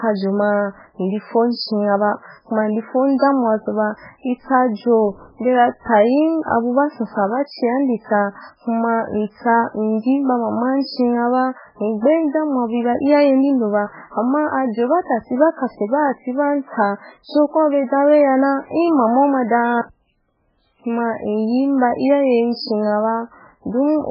jo maa-ndi fom chinghaba, kuma ndi fom damuwa zun ba, itsaji, bera tayim abu baa sansan baa chia nditsa, kuma ntsa naim ba mama chinghaba, ngbem damuwa bi ba iyayem kindo ba, amma ajo baa kapyim baa tati baa ntsa, chokwaǹu bei dan be yana, in mau ma dan, kuma in yim ba iyayen chinghaba, don